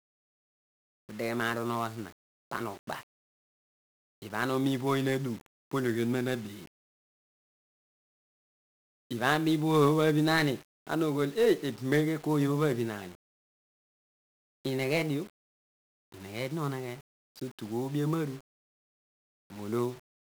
udeghe naar ur oghozina ibho ana uni ony olo naun pologhi onuna nabebh ibho ooy obhni ani pana oyhol eeh ebu neghe kooy obhooh abhni ani ineghe dio ineghedio no neghe so tugh oobi awa rugh molo